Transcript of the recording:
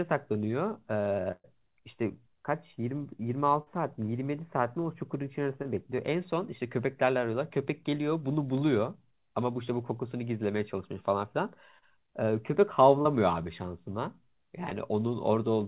saklanıyor. Ee, işte kaç 20 26 saat mi 27 saat mi o çukurun içerisinde bekliyor. En son işte köpeklerle arıyorlar. Köpek geliyor bunu buluyor. Ama bu işte bu kokusunu gizlemeye çalışmış falan filan. Ee, köpek havlamıyor abi şansına. Yani onun orada